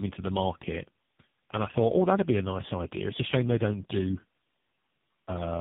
into the market, and I thought, oh, that'd be a nice idea. It's a shame they don't do uh,